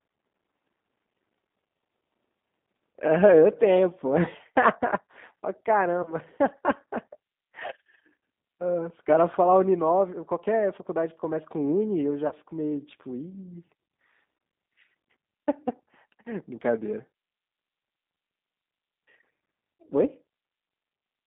Ah, Eu tenho, pô. Pra caramba. Ah, Os caras falar Uninove, qualquer faculdade que comece com Uni, eu já fico meio tipo, ih, brincadeira. Oi?